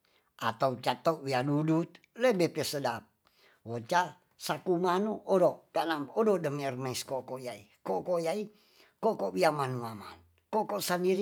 atou catu wiadudu lebe pe sedap woca' sakumanu odoh kanam odo damia rumaisko'ko' yayi koko yayi ko'ko wiamanua man ko'ko sandiri